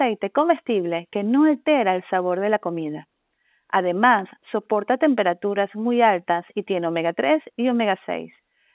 aceite comestible que no altera el sabor de la comida. Además, soporta temperaturas muy altas y tiene omega 3 y omega 6,